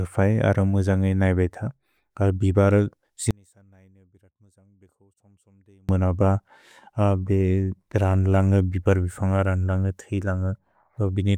फै, अर मुज न्गै नै बेत। अर् बिबर् सिनिस नै ने बिरत् मुज न्गै, बेख सोम् सोम् दे इ मुन ब। अ बे द्रन् लन्ग, बिबर् बिफन्ग रन् लन्ग, तहि लन्ग। भिनि